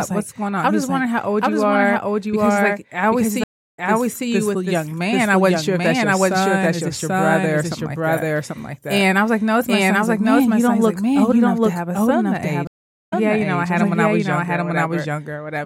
up? What's going on? He was like, I am just wondering how old you are because he's like, I always see with this, this young man. I wasn't sure if that's your son. Is this your brother or something like that? And I was like, no, it's my son. He's like, man, you don't look old enough to have a son that age. mm-hmm. yeah, you know, I had him when I was younger or whatever